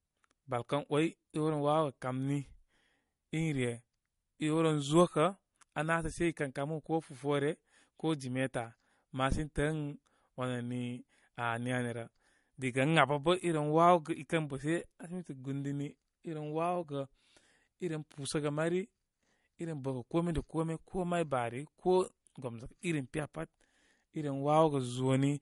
babarl kən 'way, i rewren wawogə kamini. in re i rewren zokə, anabar sə sei i kən kamu ko fufone, ko jimeta, ma sə i təə in wani a'a ni ani rə. Diga ən abə bə' i ren wawogə i kən bəshe aasimiti gbɨndini. i ren 'wawogə i ren dusəgə mari, i ren bə kə ko me da kome. Ko may bani, ko gomzwakə irim piya pat, iren waw oga zoni